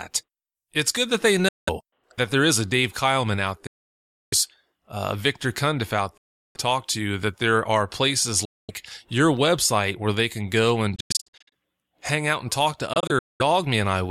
It's good that they know that there is a Dave Keilman out there's a Victor Cundiff out talk to, that there are places like your website where they can go and just hang out and talk to other dogman